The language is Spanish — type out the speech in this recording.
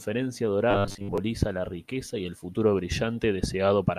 circunferencia dorada simboliza la riqueza y el futuro brillante deseado para